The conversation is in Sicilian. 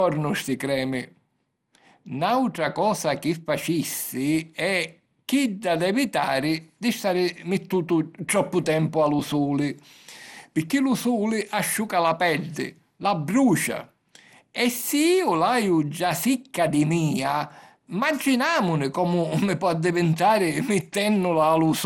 jornu sti cremi. Nàutra cosa chi facissi è chidda d'evitari di stari mittutu troppu tempu a lu suli, picchì lu suli asciuca la peddi, l'abbrucia; e si iu l'haju già sicca di mia, mmaginàmuni comu mi po addivintari mittènnula a lu